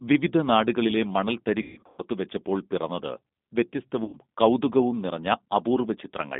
വിവിധ നാടുകളിലെ മണൽത്തരികൾ കോർത്തുവെച്ചപ്പോൾ പിറന്നത് വ്യത്യസ്തവും കൗതുകവും നിറഞ്ഞ അപൂർവ്വ ചിത്രങ്ങൾ